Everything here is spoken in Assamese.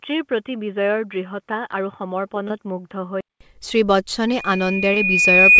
পিতৃৰ প্ৰতি বিজয়ৰ দৃঢ়তা আৰু সমৰ্পণত মুগ্ধ হৈ শ্ৰী বচ্চনে আনন্দেৰে বিজয়ৰ প্ৰস্তাৱ